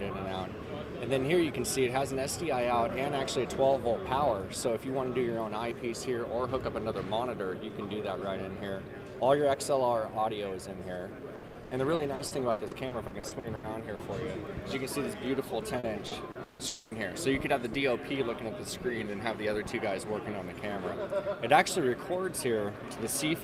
in and out. And then here you can see it has an SDI out and actually a 12 volt power. So if you want to do your own eyepiece here or hook up another monitor, you can do that right in here. All your XLR audio is in here. And the really nice thing about this camera, if I can swing it around here for you, is you can see this beautiful 10-inch here. So you could have the DOP looking at the screen and have the other two guys working on the camera. It actually records here to the CFast